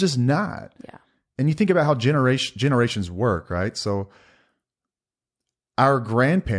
just not. Yeah and you think about how generation generations work, right? So our grandparents